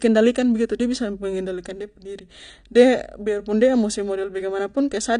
kendalikan begitu de bisa mengendalikan de pu diri de biarpun de emosi model bagaimanapun ke sa